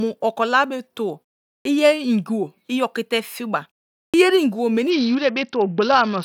mu oho la be tus yen ingibo gokite fina. Tyen ingibo meni yiwise be tuwa gholaba